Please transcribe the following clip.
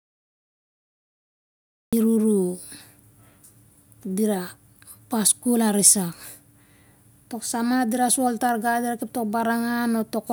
al iruru diro pas kol arisak tok sama dira sol tar gau dira kep tok barangan o tok